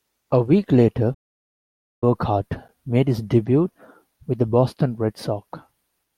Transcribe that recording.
A week later Burkhart made his debut with the Boston Red Sox.